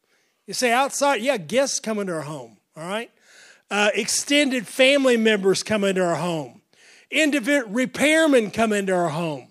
You say, outside, yeah, guests come into our home, all right? Uh, extended family members come into our home, individual repairmen come into our home,